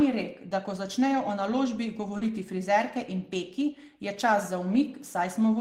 rek, da ko začnejo o naložbi govoriti frizerke in peki, je čas za umik, saj smo